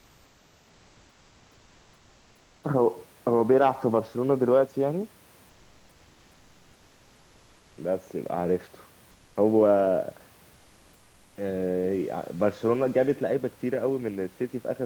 هو هو بيلعب في برشلونة دلوقتي يعني بس يبقى عرفته هو آه، برشلونة جابت لعيبة كتيرة قوي من السيتي في آخر